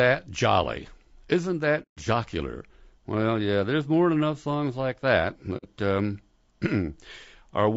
that jolly? Isn't that jocular? Well, yeah, there's more than enough songs like that that um, are